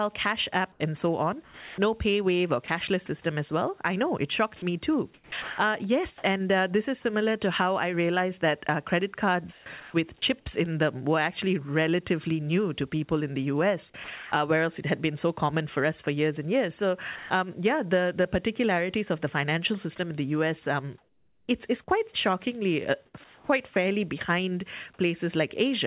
Cash App, and so on. No PayWave or cashless system as well. I know it shocked me too. Uh, yes, and uh, this is similar to how I realized that uh, credit cards with chips in them were actually relatively new to people in the U.S uh, whereas it had been so common for us for years and years. So, um, yeah, the, the particularities of the financial system in the US. Um, it's, it's quite shockingly, uh, quite fairly behind places like Asia,